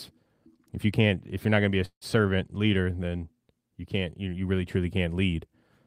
if you can't if you're not going to be a servant leader, then you can't you you really truly can't lead.